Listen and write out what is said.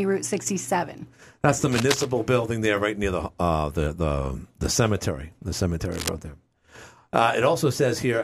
Route 67. That's the municipal building there, right near the uh, the, the the cemetery, the cemetery road there. Uh, it also says here,